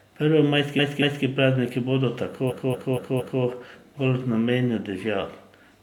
Prvomajski prazniki bodo tako bolj v znamenju dežja.